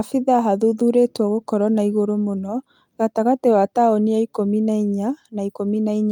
bitha hathuthurĩtio gũkorwo ha igũrũ mũno gatagate wa taũni ya ikũmi na inya na ikũmi na